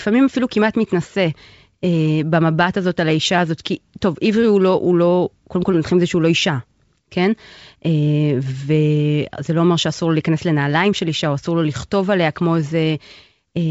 לפעמים אפילו כמעט מתנשא. אה, במבט הזאת על האישה הזאת, כי, טוב, עברי הוא לא, הוא לא, קודם כל נתחיל מזה שהוא לא אישה, כן? אה, וזה לא אומר שאסור לו להיכנס לנעליים של אישה, או אסור לו לכתוב עליה כמו איזה אה,